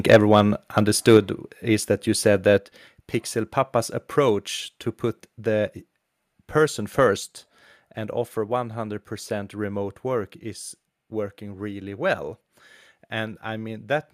everyone understood is that you said that Pixel Papa's approach to put the person first and offer 100% remote work is working really well and i mean that